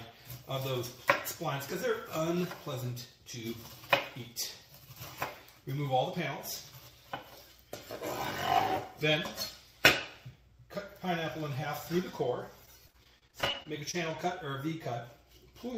of those splines because they're unpleasant to eat. Remove all the panels then cut pineapple in half through the core. Make a channel cut or a V cut, pulling